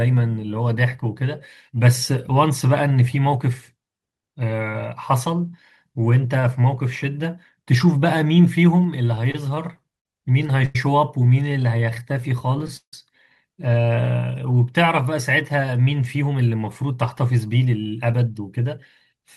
اللي هو ضحك وكده بس وانس بقى ان في موقف آه، حصل وانت في موقف شدة تشوف بقى مين فيهم اللي هيظهر مين هيشو اب ومين اللي هيختفي خالص آه، وبتعرف بقى ساعتها مين فيهم اللي المفروض تحتفظ بيه للأبد وكده